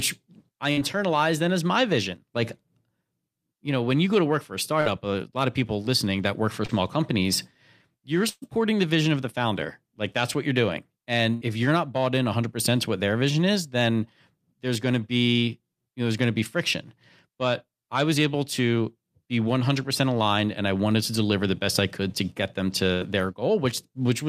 which I internalized then as my vision. Like, you know, when you go to work for a startup, a lot of people listening that work for small companies, you're supporting the vision of the founder. Like, that's what you're doing. And if you're not bought in 100% to what their vision is, then there's going to be, you know, there's going to be friction. But I was able to be 100% aligned and I wanted to deliver the best I could to get them to their goal which which